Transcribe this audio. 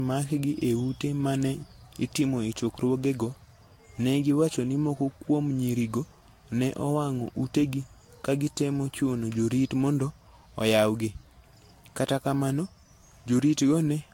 osemakgi e ute ma ne itimoe chokruogego, ne giwacho ni moko kuom nyirigo ne owang'o utegi ka gitemo chuno jorit mondo oyawgi, kata kamano, joritgo ne